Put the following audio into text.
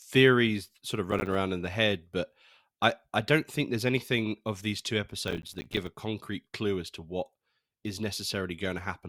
theories sort of running around in the head, but I, I don't think there's anything of these two episodes that give a concrete clue as to what is necessarily going to happen